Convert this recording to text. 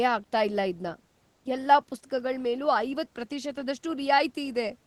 ಆಗ್ತಾ ಇಲ್ಲ ಇದ್ನ! ಎಲ್ಲಾ ಪುಸ್ತಕಗಳ್ ಮೇಲೂ ಐವತ್ತ್ ಪ್ರತಿಶತದಷ್ಟು ರಿಯಾಯ್ತಿ ಇದೆ.